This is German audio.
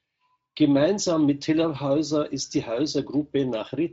Gemeinsam mit Tellerhäuser ist die Häusergruppe nach